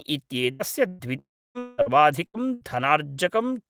इत्येतस्य द्वितीयं सर्वाधिकं धनार्जकं